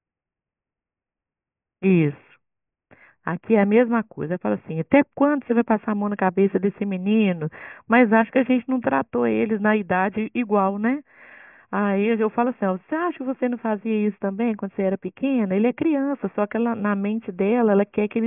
Isso. Aqui é a mesma coisa. Fala assim, até quando você vai passar a mão na cabeça desse menino? Mas acho que a gente não tratou eles na idade igual, né? Aí eu falo assim, ó, você acha que você não fazia isso também quando você era pequena? Ele é criança, só que ela, na mente dela, ela quer que ele